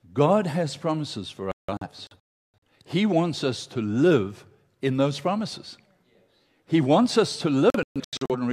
God has promises for our lives, He wants us to live in those promises. He wants us to live an extraordinary